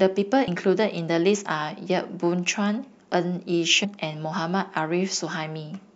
the people include in the list are Yap Boon Chuan Ng Yi Sheng and Mohammad Arif Suhaimi